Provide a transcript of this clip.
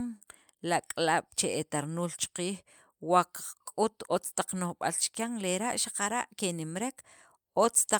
li ak'alaab' che e tarnuul chaqiij wa qak'ut otz taq no'jb'aal chikyan lera' xaqara' kenimrek otz